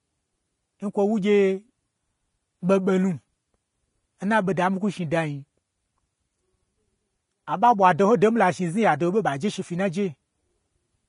n kwo wu gye ɓe ɓe nu, n na ɓoda n mii kwu shni danyi, aɓa ɓwa dohon do nmila shni zniya, adoho ɓe ɓa che she fyi n noye,